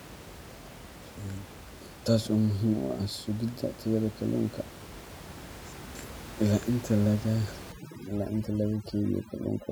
taas oo muhiim u ah sugidda tayada kalluunka illaa inta laga geynaayo suuqyada ama la dhoofinayo. Sidoo kale, nadaafadda goobaha lagu kaydiyo kalluunka